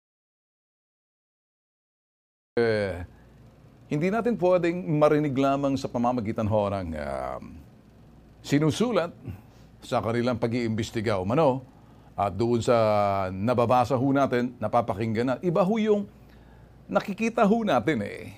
hindi natin pwedeng marinig lamang sa pamamagitan ho ng uh, sinusulat sa kanilang pag-iimbestiga o mano. At doon sa nababasa ho natin, napapakinggan na, iba ho yung nakikita ho natin eh